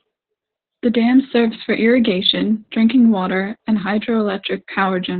The dam serves for irrigation, drinking water and hydroelectric power